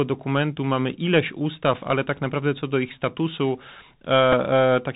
dokumentu, mamy ileś ustaw, ale tak naprawdę co do ich statusu